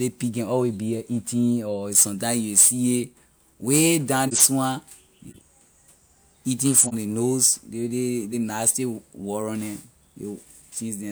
place pig can always be eating or sometime you will see a way down swamp eating from ley nose ley ley ley nasty worom neh you see them